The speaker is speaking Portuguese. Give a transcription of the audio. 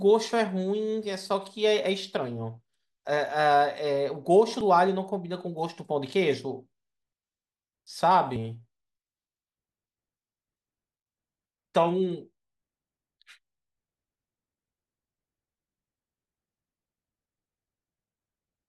gosto é ruim, é só que é, é estranho. É, é, é, o gosto do alho não combina com o gosto do pão de queijo, sabe? Então,